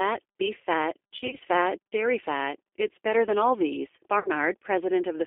fat, beef fat, cheese fat, dairy fat. It's better than all these, Barnard, president of the